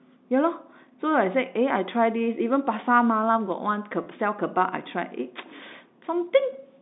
ya lor so I said eh I try this even pasar malam got one ke~ sell kebab I tried eh something